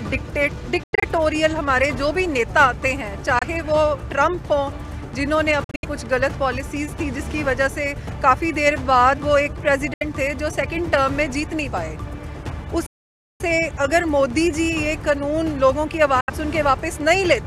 dictate dictatorial हमारे जो भी नेता आते हैं चाहे वो ट्रम्प हो जिन्होंने अपनी कुछ गलत पॉलिसीज़ थी जिसकी वजह से काफ़ी देर बाद वो एक प्रेसिडेंट थे जो सेकंड टर्म में जीत नहीं पाए उसी से अगर मोदी जी ये कानून लोगों की आवाज़ सुन के वापस नहीं